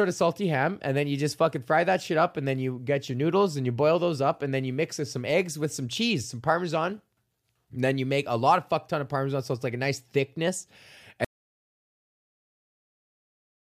of salty ham, and then you just fucking fry that shit up, and then you get your noodles and you boil those up, and then you mix with some eggs with some cheese, some parmesan, and then you make a lot of fuck ton of parmesan, so it's like a nice thickness, and